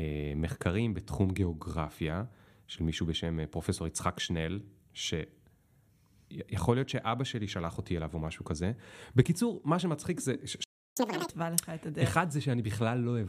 אה, מחקרים בתחום גיאוגרפיה של מישהו בשם אה, פרופסור יצחק שנל, שיכול להיות שאבא שלי שלח אותי אליו או משהו כזה. בקיצור, מה שמצחיק זה ש... שני דברים. אבא התווה לך את הדרך. אחד זה שאני בכלל לא